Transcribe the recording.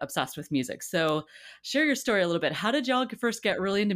obsessed with music. So, share your story a little bit. How did y'all first get really into